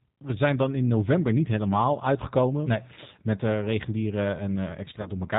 we zijn dan in november niet helemaal uitgekomen. Nee. Met de reguliere en eh, extra door elkaar